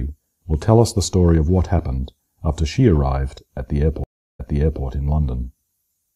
will tell us the story of what happened after she arrived at the airport in London.